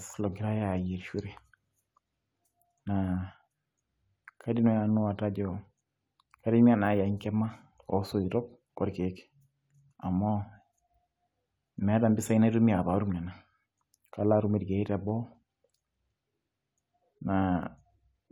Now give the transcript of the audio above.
ogirae aayierishore .naa kaidim naaji nanu atejo kaitumia enkima oosoitok orkeek, amu meeta impisai anitumia pee atum nena, kalo atum irkeek teboo, naa